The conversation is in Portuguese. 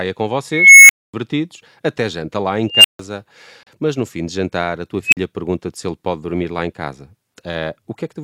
com vocês, divertidos, até janta lá em casa. Mas no fim de jantar, a tua filha pergunta-te se ele pode dormir lá em casa. Uh, o que é que tu